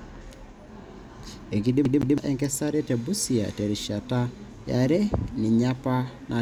Enkidimata enkesare te Busia terishata yare ninye apa